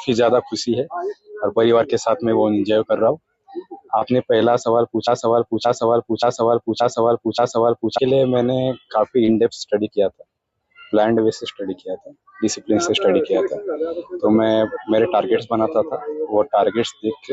ज़्यादा खुशी है और परिवार के साथ मैं वो इन्जॉय कर रहा हूँ आपने पहला सवाल पूछा के लिए मैंने काफ़ी इनडेप्थ स्टडी किया था प्लान वे से स्टडी किया था डिसिप्लिन से स्टडी किया था तो मैं मेरे टारगेट्स बनाता था वो टारगेट्स देख के